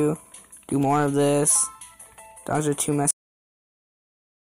Do more of this. Dogs are too messy.